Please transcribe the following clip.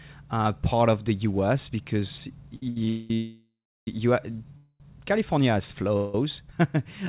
uh, part of the US because you, you California has flows.